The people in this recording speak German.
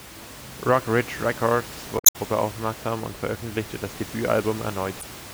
Rock Ridge Records Gruppe aufmerksam und veröffentlichte das Debütalbum erneut.